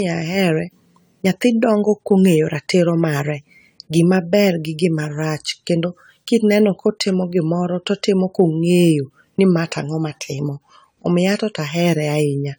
ahere, nyathi dongo kong'eyo ratiro mare, gimaber gi gimarach, kendo kineno kotimo gimoro, totimo kong'eyo ni ma tang'o matimo. Omiyo an to ahere ahinya.